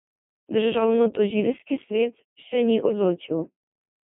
Državnotožilski svet še ni odločil.